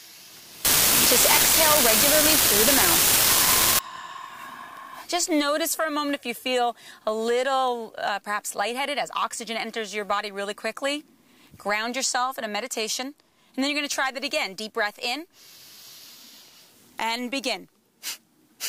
Just exhale regularly through the mouth. Just notice for a moment if you feel a little uh, perhaps lightheaded as oxygen enters your body really quickly. Ground yourself in a meditation. And then you're going to try that again. Deep breath in and begin.